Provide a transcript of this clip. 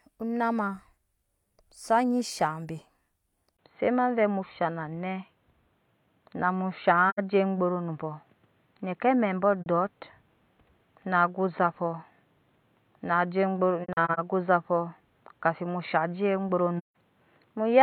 onama sa nyi shaŋ be se ma vɛ mu shaŋ na nɛ na mu shaŋ ajeu gburunum po ne kɛ amei bɔ dot na agoo zapɔ na jei gbu na ago zapɔ kafi mushaŋ ajei gburnum muya